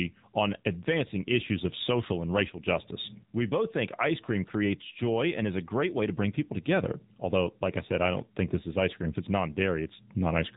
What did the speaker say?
on advancing issues of social and racial justice. We both think ice cream creates joy and is a great way to bring people together. Although, like I said, I don't think this is ice cream. If it's non-dairy, it's not ice